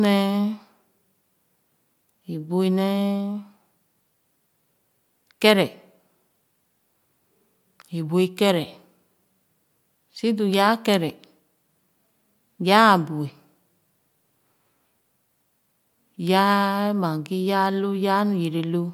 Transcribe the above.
nee i bui nee kene i bui kere su du yaa kere yaa abue yaa mango yaa lō yaa nu yere loo